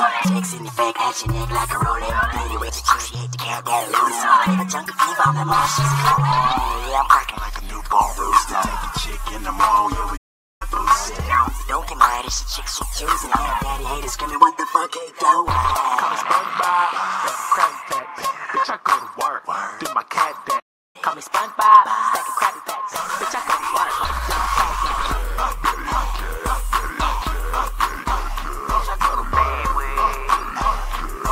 Chicks in the fake at your neck like a rolling. Lady with your juicy, hate the cat daddy. I'm a junkie fever, I'm the mom, Yeah, I'm cracking like a She, Call me SpongeBob, Krabby Patty. Bitch, I go to work, do my cat daddy. Call me SpongeBob, Krabby Patties. Bitch, I go to work, do my cat daddy.